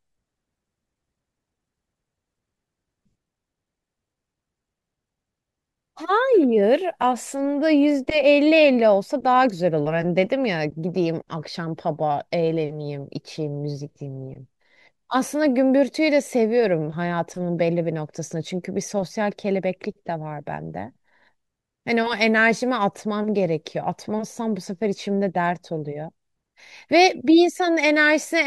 Hayır, aslında yüzde elli elli olsa daha güzel olur. Hani dedim ya gideyim akşam pub'a eğleneyim, içeyim, müzik dinleyeyim. Aslında gümbürtüyü de seviyorum hayatımın belli bir noktasında. Çünkü bir sosyal kelebeklik de var bende. Hani o enerjimi atmam gerekiyor. Atmazsam bu sefer içimde dert oluyor. Ve bir insanın enerjisini